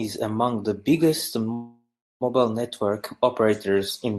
is among the biggest mobile network operators in